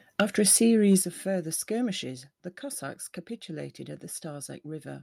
After a series of further skirmishes the Cossacks capitulated at the Starzec river.